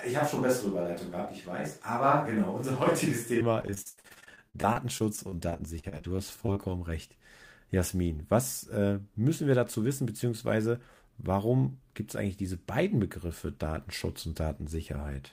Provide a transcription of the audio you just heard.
ich habe schon bessere Überleitungen gehabt, ich weiß. Aber genau, unser heutiges Thema ist Datenschutz und Datensicherheit. Du hast vollkommen recht, Jasmin. Was äh, müssen wir dazu wissen, beziehungsweise warum gibt es eigentlich diese beiden Begriffe Datenschutz und Datensicherheit?